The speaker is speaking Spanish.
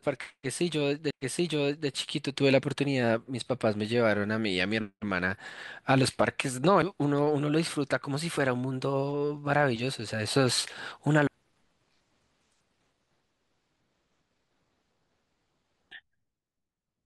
parques, sí, yo de chiquito tuve la oportunidad, mis papás me llevaron a mí y a mi hermana a los parques. No, uno, uno lo disfruta como si fuera un mundo maravilloso, o sea, eso es una